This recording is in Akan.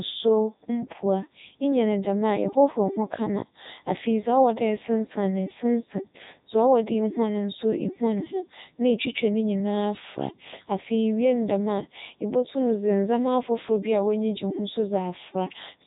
burosuow, mpuwa. Inya no dɛm a, ehohor ho kama. Afei, dza ͻwͻ dɛ esensen ho no esensen. Dza ͻwͻ dɛ ihuan so ihuan ho na itwitwa ne nyinaa fora. Afei iwie no dɛm a ibotum dze ndzɛmba afofor bi a w'enyi gye ho so dze afora.